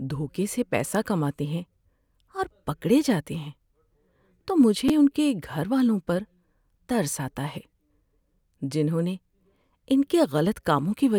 دھوکے سے پیسہ کماتے ہیں اور پکڑے جاتے ہیں، تو مجھے ان کے گھر والوں پر ترس آتا ہے جنہوں نے ان کے غلط کاموں کی